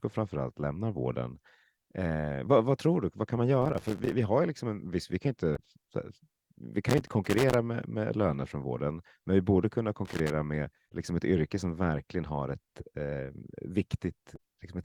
framför allt lämnar vården. Eh, vad, vad, tror du? Vad kan man göra? För vi, vi har liksom en viss, vi kan inte vi kan inte konkurrera med, med löner från vården, men vi borde kunna konkurrera med liksom ett yrke som verkligen har ett eh, viktigt, liksom ett